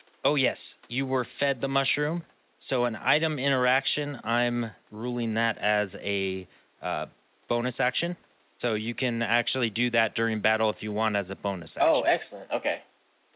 oh yes, you were fed the mushroom. So an item interaction, I'm ruling that as a uh, bonus action. So you can actually do that during battle if you want as a bonus oh, action. Oh, excellent. Okay.